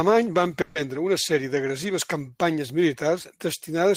Carlemany va emprendre una sèrie d'agressives campanyes militars destinades